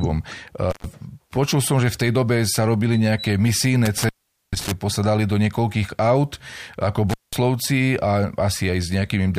Počul som, že v tej dobe sa robili nejaké misijné posadali do niekoľkých aut ako bohoslovci a asi aj s nejakými